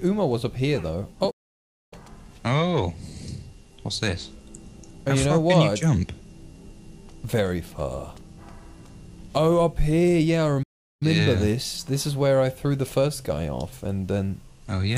Umah was up here though. Oh. Oh. What's this? Oh, How you know what? Can you jump? Very far. Oh, up here. Yeah, I remember yeah. this. This is where I threw the first guy off and then Oh yeah.